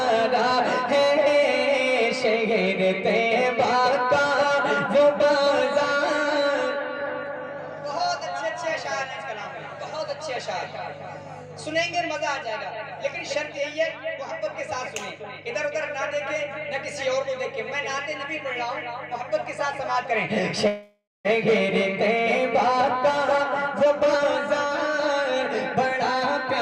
है शहर तैबा का वो बाजार बहुत अच्छे अच्छे शायर बहुत अच्छे शायर सुनेंगे मजा आ जाएगा लेकिन शर्त यही है मोहब्बत के साथ सुने इधर उधर ना देखे न किसी और को देखे मैं नाते नबी बोल रहा हूँ मोहब्बत के साथ समाज करें बड़ा